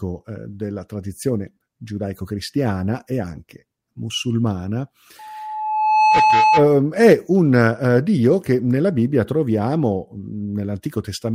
eh, della tradizione giudaico-cristiana e anche musulmana, ecco, ehm, è un eh, Dio che nella Bibbia troviamo, nell'Antico Testamento